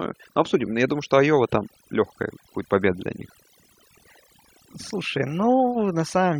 Ну, обсудим. Но я думаю, что Айова там легкая будет победа для них. Слушай, ну, на самом